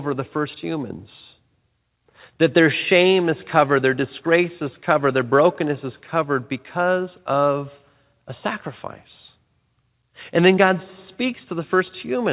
the first humans. That their shame is covered, their disgrace is covered, their brokenness is covered because of a sacrifice. And then God speaks to the first